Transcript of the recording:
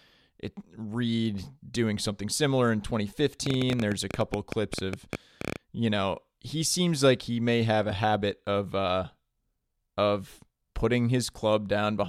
it Reed doing something similar in 2015. There's a couple clips of, you know, he seems like he may have a habit of uh of putting his club down